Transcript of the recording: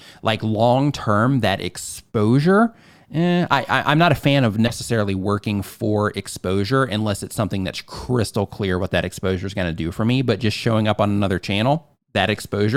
Like long term, that exposure. Eh, I, I, am not a fan of necessarily working for exposure unless it's something that's crystal clear what that exposure is going to do for me. But just showing up on another channel, that exposure